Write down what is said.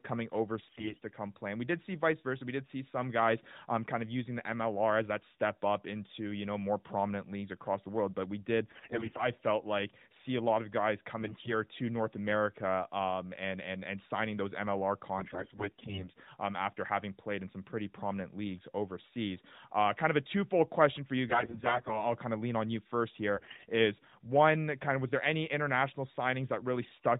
coming overseas to come play. And we did see vice versa. We did see some guys um, kind of using the MLR as that step up into, you know, more prominent leagues across the world. But we did, at least I felt like, see a lot of guys coming here to North America um, and, and, and signing those MLR contracts with teams um, after having played in some pretty prominent leagues overseas. Uh, kind of a twofold question for you guys. And Zach, I'll, I'll kind of lean on you first here is one, kind of, was there any international signings that really stuck